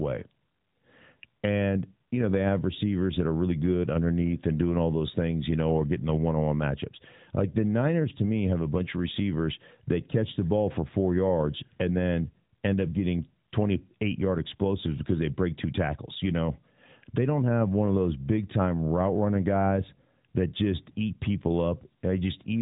way. And you know, they have receivers that are really good underneath and doing all those things, you know, or getting the one on one matchups. Like the Niners to me have a bunch of receivers that catch the ball for four yards and then end up getting 28 yard explosives because they break two tackles, you know. They don't have one of those big time route running guys that just eat people up. They just eat